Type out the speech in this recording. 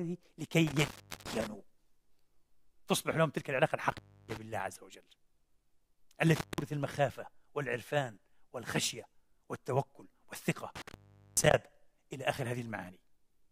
لكي تصبح لهم تلك العلاقة بالله عز وجل التي تورث المخافة والعرفان والخشية والتوكل والثقة إلى آخر هذه المعاني